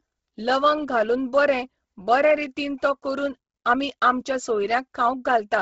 लवंग घालून बरें, बरे रितीन तो करून आमी आमच्या सोयऱ्यांक खावंक घालता.